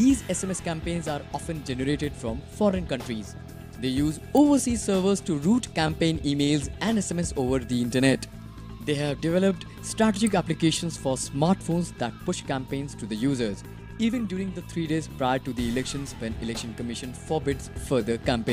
These SMS campaigns are often generated from foreign countries. They use overseas servers to route campaign emails and SMS over the internet. They have developed strategic applications for smartphones that push campaigns to the users, even during the three days prior to the elections when Election Commission forbids further campaigning.